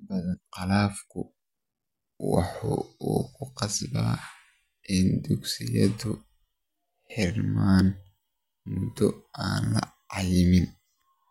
badan khilaafku waxa uu ku qasbaa in dugsiyadu xidhmaan muddo aan la cayimin.